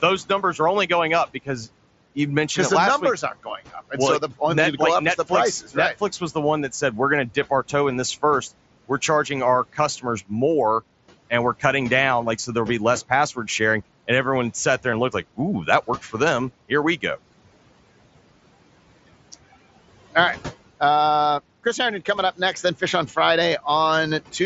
those numbers are only going up because you mentioned it the numbers week. aren't going up, and well, so the only net, go like Netflix, the prices. Right? Netflix was the one that said we're going to dip our toe in this first. We're charging our customers more and we're cutting down, like, so there'll be less password sharing. And everyone sat there and looked like, ooh, that worked for them. Here we go. All right. Uh, Chris Herrington coming up next, then Fish on Friday on